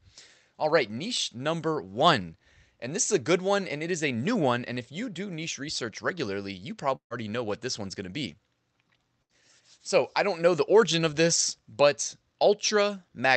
All right, niche number one. And this is a good one, and it is a new one. And if you do niche research regularly, you probably already know what this one's gonna be. So I don't know the origin of this, but Ultra